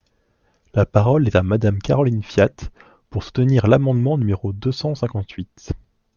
La parole est à Madame Caroline Fiat, pour soutenir l’amendement numéro deux cent cinquante-huit.